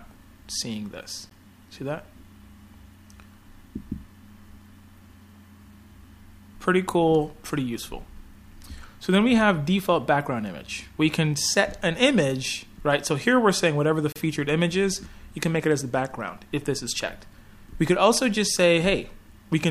seeing this. See that? Pretty cool, pretty useful. So then we have default background image. We can set an image, right? So here we're saying whatever the featured image is, you can make it as the background if this is checked. We could also just say, hey, we can